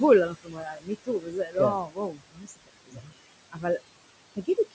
גבול, אנחנו מיטו וזה, לא, כן. לא, בואו, לא נסחף וזה. Mm-hmm. אבל תגידו